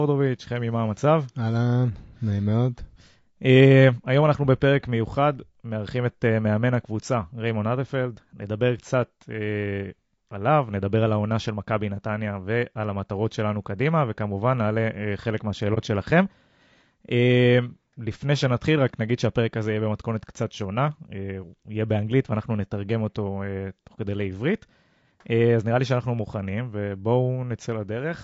בורדוביץ', חמי, מה המצב? אהלן, נעים מאוד. אה, היום אנחנו בפרק מיוחד, מארחים את אה, מאמן הקבוצה, ריימון אדפלד. נדבר קצת עליו, נדבר על העונה של מכבי נתניה ועל המטרות שלנו קדימה, וכמובן נעלה חלק מהשאלות שלכם. לפני שנתחיל, רק נגיד שהפרק הזה יהיה במתכונת קצת שונה. הוא יהיה באנגלית ואנחנו נתרגם אותו תוך כדי לעברית. אז נראה לי שאנחנו מוכנים, ובואו נצא לדרך.